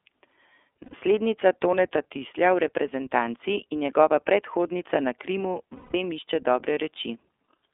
Naslednica Toneta Tislja v reprezentanci in njegova predhodnica na Krimu tem išče dobre reči.